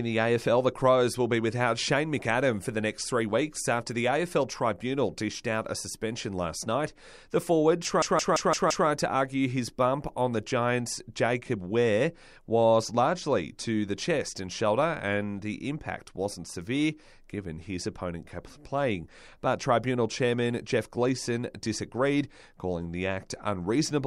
the AFL, the Crows will be without Shane McAdam for the next three weeks after the AFL tribunal dished out a suspension last night. The forward tried to argue his bump on the Giants' Jacob Wehr was largely to the chest and shoulder, and the impact wasn't severe given his opponent kept playing. But tribunal chairman Jeff Gleeson disagreed, calling the act unreasonable